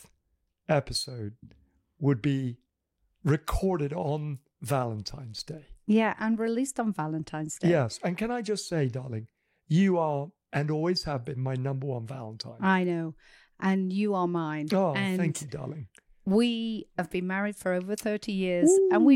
episode would be recorded on Valentine's Day. Yeah, and released on Valentine's Day. Yes. And can I just say, darling, you are and always have been my number one Valentine. I know. And you are mine. Oh, and thank you, darling. We have been married for over 30 years Ooh. and we've